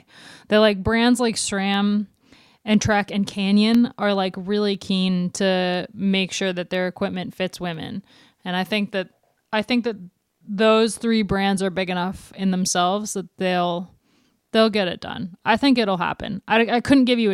That like brands like SRAM and Trek and Canyon are like really keen to make sure that their equipment fits women. And I think that I think that those three brands are big enough in themselves that they'll they'll get it done. I think it'll happen. I, I couldn't give you a